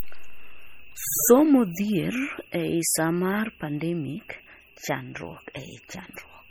somo dhier ei saa mar pandemic: chandruok ei chandruok